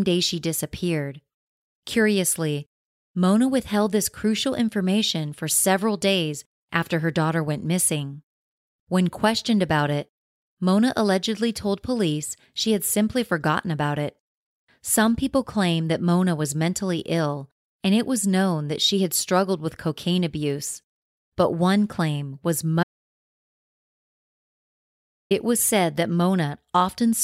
day she disappeared. Curiously, Mona withheld this crucial information for several days after her daughter went missing. When questioned about it, Mona allegedly told police she had simply forgotten about it. Some people claim that Mona was mentally ill, and it was known that she had struggled with cocaine abuse but one claim was much It was said that Mona often